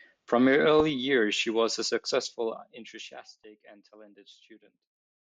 From her early years she was a successful, enthusiastic, and talented student.